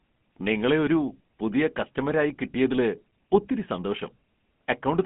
നിങ്ങളെ ഒരു പുതിയ കസ്റ്റമര് ആയി കിട്ടിയതില് ഒത്തിരി സന്തോഷം. അക്കൗണ്ട്